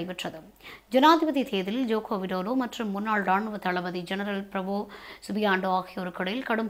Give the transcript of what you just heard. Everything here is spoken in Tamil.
நடைபெற்றது ஜனாதிபதி தேர்தலில் ஜோகோ விடோலோ மற்றும் முன்னாள் ராணுவ தளபதி ஜெனரல் பிரபோ சுபியாண்டோ ஆகியோருக்கிடையில் கடும்